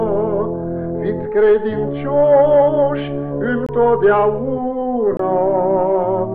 fiți credincioși întotdeauna,